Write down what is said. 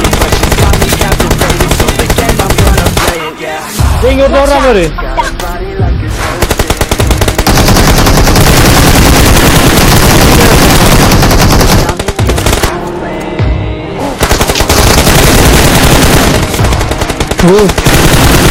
Running, you're not running. Whoa.